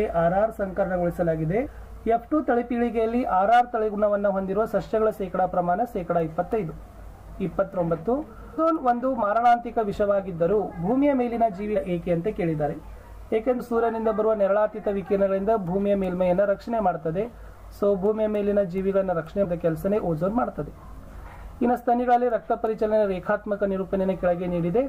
R R ಸಂಕರಣಗೊಳಿಸಲಾಗಿದೆ F two ತಳಿಪೀಳಿಗೆಯಲ್ಲಿ R R ತಳಿಗುಣವನ್ನು ಹೊಂದಿರುವ ಸಸ್ಯಗಳ ಶೇಕಡಾ ಪ್ರಮಾಣ ಶೇಕಡಾ ಇಪ್ಪತ್ತೈದು ಇಪ್ಪತ್ತೊಂಬತ್ತು ಓಝೋನ್ ಒಂದು ಮಾರಣಾಂತಿಕ ವಿಷವಾಗಿದ್ದರೂ ಭೂಮಿಯ ಮೇಲಿನ ಜೀವಿಗಳಿಗೆ ಏಕೆ ಅಂತ ಕೇಳಿದ್ದಾರೆ ಏಕೆಂದರೆ ಸೂರ್ಯನಿಂದ ಬರುವ ನೆರಳಾತೀತ ವಿಕಿರಣಗಳಿಂದ ಭೂಮಿಯ ಮೇಲ್ಮೈಯನ್ನು ರಕ್ಷಣೆ ಮಾಡ್ತದೆ ಸೊ ಭೂಮಿಯ ಮೇಲಿನ ಜೀವಿಗಳನ್ನು ರಕ್ಷಣೆ ಕೆಲಸನೇ ಓಝೋನ್ ಮಾಡ್ತದೆ ಇನ್ನು ಸ್ತನಿಗಳಲ್ಲಿ ರಕ್ತ ಪರಿಚಲನೆ ರೇಖಾತ್ಮಕ ನಿರೂಪಣೆಯನ್ನು ಕೆಳಗೆ ನೀಡಿದೆ